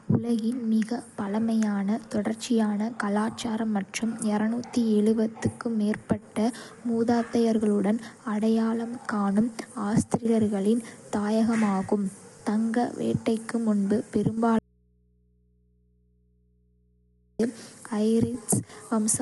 உலகின் மிகப் பழமையான தொடர்ச்சியான கலாச்சாரம் மற்றும் க்கும் மேற்பட்ட மூதாதையர்களுடன் அடையாளம் காணும் ஆஸ்திரேலியர்களின் தாயகமாகும். தங்க வேட்டைக்கு முன்பு, பெரும்பாலான ஐரிஷ்